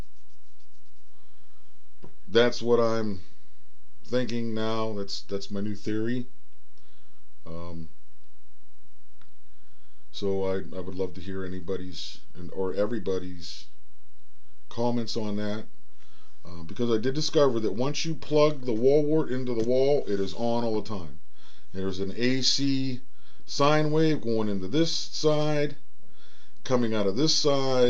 that's what I'm thinking now. That's that's my new theory. Um, so I, I would love to hear anybody's and or everybody's comments on that. Uh, because I did discover that once you plug the wall wart into the wall, it is on all the time. There's an AC sine wave going into this side, coming out of this side,